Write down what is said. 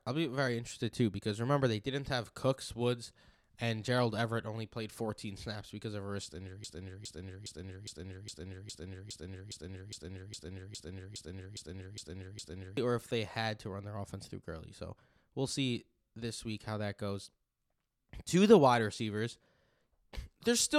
I'll be very interested too because remember they didn't have Cooks, Woods, and Gerald Everett only played 14 snaps because of a wrist injury. or if they had to run their offense through Gurley. So we'll see this week how that goes. To the wide receivers, there's still